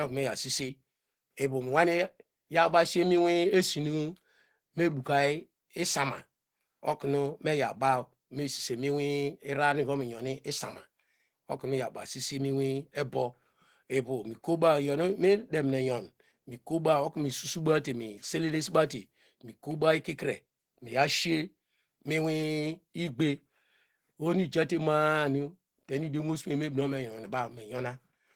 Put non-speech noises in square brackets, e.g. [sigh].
no oknu me ya sise ivu ima [unintelligible] yaba siyemi nu mebuka isana oknu meyaw baw mesise mu irarar mu innu mivo mi yon isama ekunu miyawba sise mu ebu ovu ivu me koba iyo nu mi demne nyon mikobaw oknu misusubaw miselenesbawte mikoba ikikre mi ya she mi igbe ohonu ijate ma- a nu idiomo ana me gino oknu me nyonbaw mi nyana